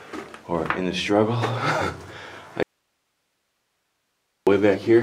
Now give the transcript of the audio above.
or in the struggle, I can way back here,